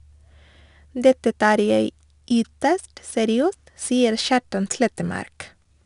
Dette tar jeg ytterst seriøst, sier Kjartan Slettemark.